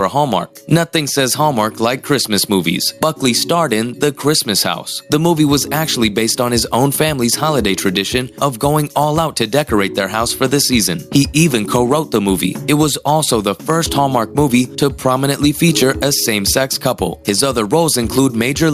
Hallmark. Nothing says Hallmark like Christmas movies. Buckley starred in The Christmas Christmas House. The movie was actually based on his own family's holiday tradition of going all out to decorate their house for the season. He even co-wrote the movie. It was also the first Hallmark movie to prominently feature a same-sex couple. His other roles include Major